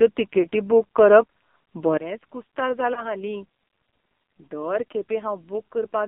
तिकेटी बूक करप बरेंच कुस्तार जालां हालीं. दर खेपे हांव बूक करपाक